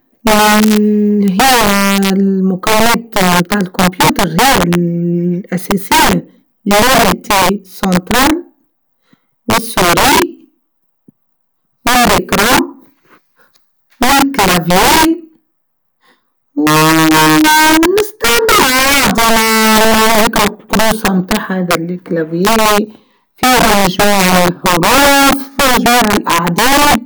ااا إلي هى المكونات تاع الكمبيوتر هى الأساسيه لانتيه سونترال ، و السوري ، و الليكرو ، و الكلاڤي ، ووو نستعمل عادي أنا هيكا القروصه متاعها هاذا للكلابيه فيها مجميع الحروف فيها محميع الأعداد.